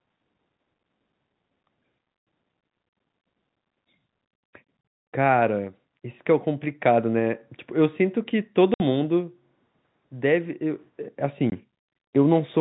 Cara, isso que é o complicado, né? Tipo, eu sinto que todo mundo deve. eu- eh, assim, eu não sou